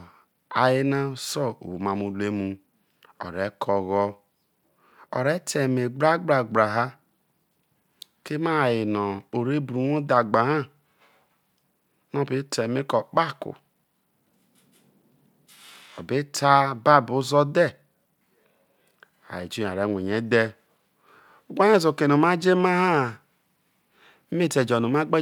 aye na so̱ o wo omamo̱ uruemu o̱ re ke oghoi o re ta ime gbra gbra gbra ha keme aye no̱ ore bro uwa dagba ina no̱ o be̱ ta e̱me̱ ke̱ okpako o̱ beta ababo ozodhe̱ aye̱ fiona a re̱ rue rie dhe̱ o̱ wha rie zeno̱ ma rro jo̱ emaha emete jo̱ no̱ ma gbeje